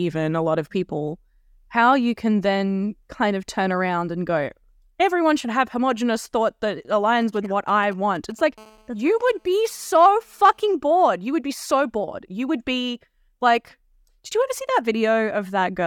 even a lot of people. How you can then kind of turn around and go, everyone should have homogenous thought that aligns with what I want. It's like, you would be so fucking bored. You would be so bored. You would be like, did you ever see that video of that